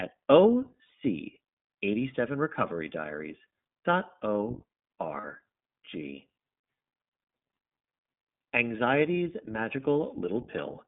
at OC87RecoveryDiaries.org. Anxiety's Magical Little Pill